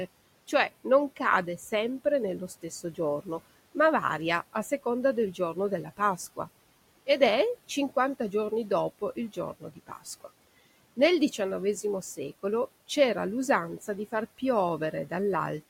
cioè non cade sempre nello stesso giorno, ma varia a seconda del giorno della Pasqua ed è 50 giorni dopo il giorno di Pasqua. Nel XIX secolo c'era l'usanza di far piovere dall'alto